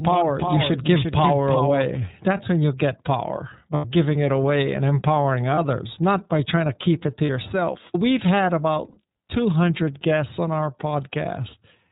want power, you should give power away. That's when you get power by giving it away and empowering others, not by trying to keep it to yourself. We've had about 200 guests on our podcast,